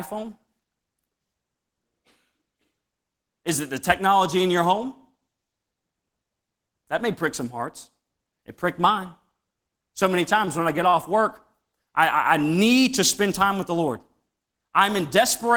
iPhone? Is it the technology in your home? That may prick some hearts. It pricked mine. So many times when I get off work, I, I, I need to spend time with the Lord. I'm in desperation.